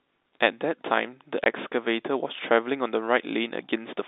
at that time the excavator was travelling on the right lane against the